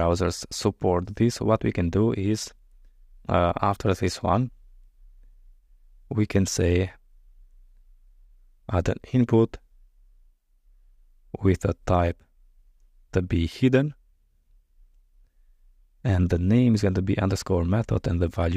browsers support this. What we can do is uh, after this one, we can say add an input with a type to be hidden and the name is going to be underscore method and the value